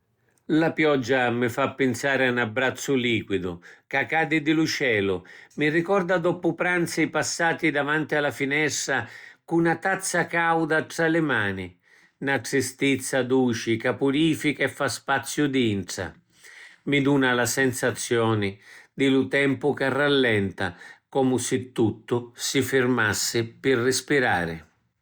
La pioggia mi fa pinsari a ‘n abbrazzu liquidu ca cadi da lu celu; mi ricorda doppupranzi passati davanti a la finestra cu na tazza cauda tra li manu, na tristizza duci ca purifica e fa spaziu dintra; mi duna la sensazioni di lu tempu ca rallenta, comu si tuttu si firmassi pi rispirari.